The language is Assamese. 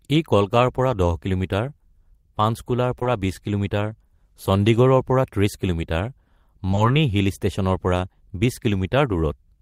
ই কলকাৰ পৰা ১০ কিলোমিটাৰ, পাঞ্চকুলাৰ পৰা ২০ কিলোমিটাৰ, চণ্ডীগড়ৰ পৰা ৩০ কিলোমিটাৰ, মৰ্নি হিল ষ্টেচনৰ পৰা ২০ কিলোমিটাৰ দূৰত।